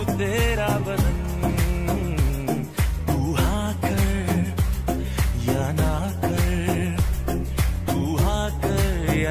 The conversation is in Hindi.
तेरा बदन तू हा कर या ना कर तू हा कर या